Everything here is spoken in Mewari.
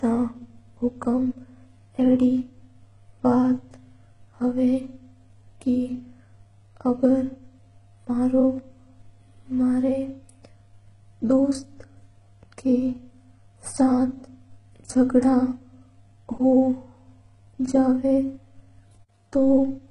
सा हुकूम एडी बात हवा के अगर मारा दोस्त ऊ लेडीस हो जवा। तो